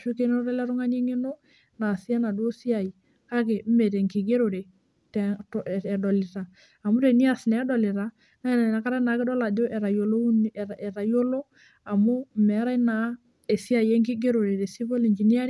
ashu kenoto ela tungani enkeno naasie enaduo siai kake meetenkigerore edolita, amu tenias naa edolita naa nakata naake idol ajo etayiolo amu meeta naa esiai enkigerore te civil engineering